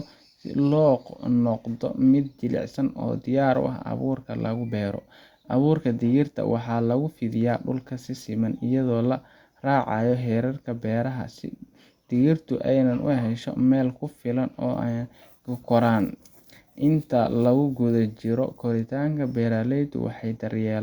si ay u noqoto mid jilicsan oo diyaar u ah in abuurka lagu beero. Abuurka digirta waxaa lagu fidiyaa dhulka si siman, iyada oo la raacayo xeerarka beerashada si digirtu ay u hesho meel ku filan oo ay ku koraan. Inta lagu guda jiro koritaanka, beeralaydu waxay daryeelaan